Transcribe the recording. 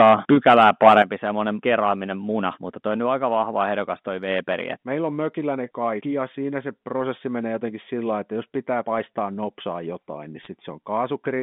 pykälää parempi semmoinen kerääminen muna, mutta toi on nyt aika vahva ehdokas toi Weberi. Et. Meillä on mökillä ne kaikki ja siinä se prosessi menee jotenkin sillä että jos pitää paistaa nopsaa jotain, niin sitten se on kaasukrilli